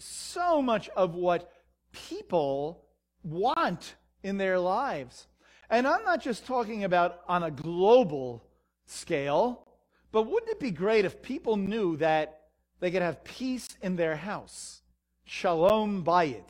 so much of what people want in their lives. And I'm not just talking about on a global scale, but wouldn't it be great if people knew that they could have peace in their house? Shalom bayit,